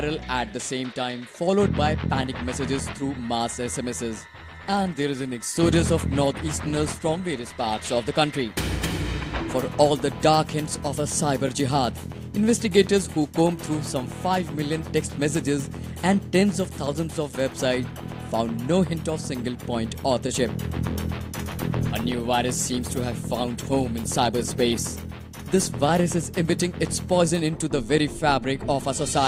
at the same time, followed by panic messages through mass SMSs. And there is an exodus of Northeasterners from various parts of the country. For all the dark hints of a cyber jihad, Investigators who combed through some 5 million text messages and tens of thousands of websites found no hint of single point authorship. A new virus seems to have found home in cyberspace. This virus is emitting its poison into the very fabric of our society